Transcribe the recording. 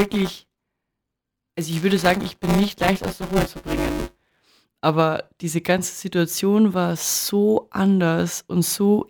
wirklich also ich würde sagen, ich bin nicht leicht aus der Ruhe zu bringen. Aber diese ganze Situation war so anders und so